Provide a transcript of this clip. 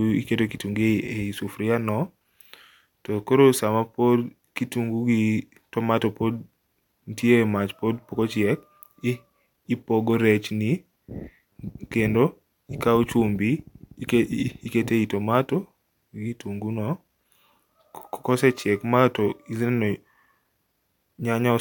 iketo kitungu ei sufria no. To koro samapod kitungu gi tomato pod ntie e mach pod pok ochiek, ipogo rechni kendo ikawo chumbi ikete i tomato gi kitungu no. Kosechiek ma to idhineno nyanya